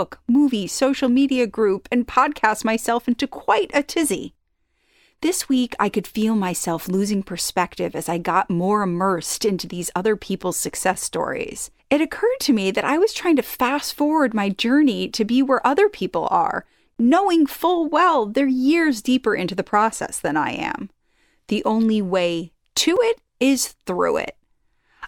book, movie, social media group, and podcast myself into quite a tizzy. This week, I could feel myself losing perspective as I got more immersed into these other people's success stories. It occurred to me that I was trying to fast forward my journey to be where other people are knowing full well they're years deeper into the process than I am. The only way to it is through it.